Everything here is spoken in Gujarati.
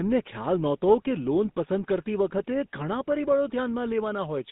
તેમને ખ્યાલ નહોતો કે લોન પસંદ કરતી વખતે ઘણાં પરિબળો ધ્યાનમાં લેવાનાં હોય